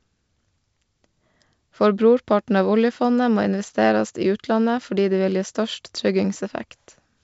For brorparten av oljefondet må investerast i utlandet fordi det vil gje størst tryggingseffekt.